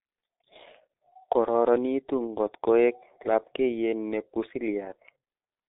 kororonitu ngotkoek labkeyet ne pusiliat